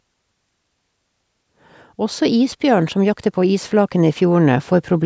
Også isbjørn som jakter på isflakene i fjordene får